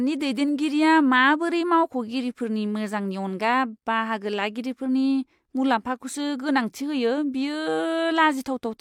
दैदेनगिरिया माबोरै मावख'गिरिफोरनि मोजांनि अनगा बाहागो लागिरिफोरनि मुलाम्फाखौसो गोनांथि होयो बेयो लाजिथावथाव